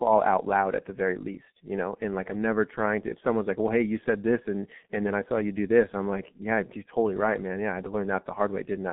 fall out loud at the very least, you know? And like, I'm never trying to, if someone's like, well, hey, you said this and, and then I saw you do this, I'm like, yeah, you're totally right, man. Yeah, I had to learn that the hard way, didn't